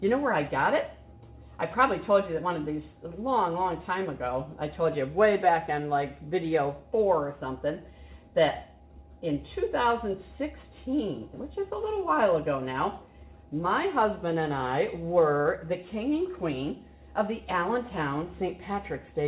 you know where I got it? I probably told you that one of these a long, long time ago. I told you way back in like video four or something that in 2016, which is a little while ago now, my husband and I were the king and queen of the Allentown St. Patrick's Day